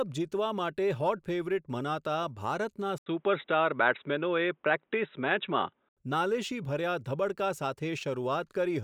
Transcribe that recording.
cup જીતવા માટે hot favourite મનાતા ભારતના સુપરસ્ટાર બેટ્સમેનોએ પ્રેક્ટિસ મેચમાં, નાલેશીભર્યા ધબડકા સાથે શરૂઆત કરી